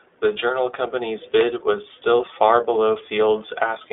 the Journal Company's bid was still far below Field's asking